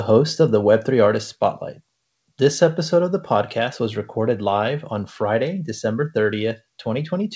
host of the Web3 Artist Spotlight. This episode of the podcast was recorded live on Friday, December 30th, 2022,